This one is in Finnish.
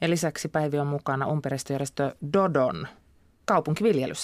Ja lisäksi Päivi on mukana ympäristöjärjestö Dodon kaupunkiviljelyssä